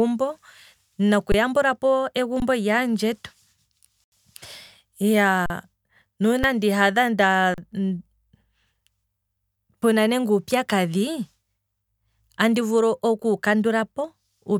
noku yambulapo egumbo lyaandjetu, iyaaa nuuna ndiihadha pena nenge uupyakadhi, andi vulu okuwu kandulapo,